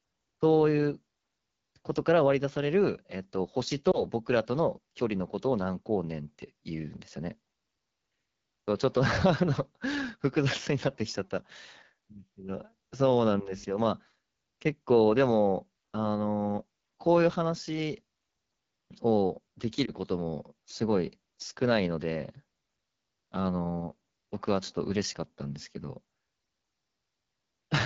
そういうことから割り出される、えっと、星と僕らとの距離のことを何光年って言うんですよね。そうちょっと あの、複雑になってきちゃったんですけど。そうなんですよ。まあ結構でも、あのこういう話をできることもすごい少ないので、あの僕はちょっと嬉しかったんですけど。